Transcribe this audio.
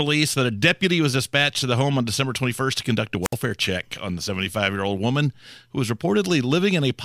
release that a deputy was dispatched to the home on December 21st to conduct a welfare check on the 75-year-old woman who was reportedly living in a